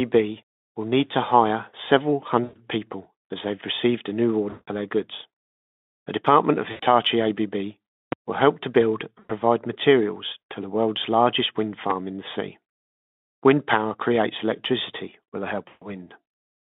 ABB will need to hire several hundred people as they've received a new order their goods. A department of Hitachi ABB will help to build provide materials to the world's largest wind farm in the sea. Wind power creates electricity with the help wind.